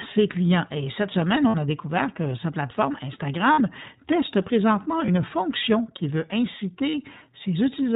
ses clients. Et cette semaine, on a découvert que sa plateforme Instagram teste présentement une fonction qui veut inciter ses